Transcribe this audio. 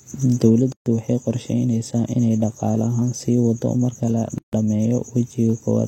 Dawladdu waxa ay qorshaynaysaa in ay dhaqaale ahaan sii wado marka la dhammeeyo wejiga koowaad